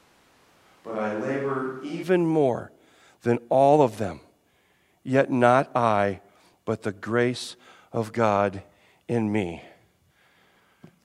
But I labor even more than all of them. Yet not I, but the grace of God in me.